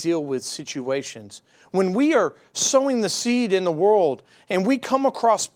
deal with situations? When we are sowing the seed in the world and we come across